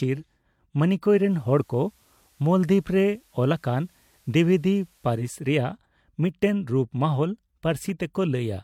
ᱯᱟᱹᱪᱤᱨ, ᱢᱤᱱᱤᱠᱚᱭ ᱨᱮᱱ ᱦᱚᱲᱠᱚ ᱢᱟᱞᱫᱤᱯ ᱨᱮ ᱚᱞᱟᱠᱟᱱ ᱫᱤᱵᱮᱫᱤ ᱯᱟᱹᱨᱤᱥ ᱨᱮᱭᱟᱜ ᱢᱤᱫᱴᱮᱱ ᱨᱩᱯ, ᱢᱟᱦᱚᱞ ᱯᱟᱹᱨᱥᱤ ᱛᱮᱠᱚ ᱞᱟᱹᱭᱟ ᱾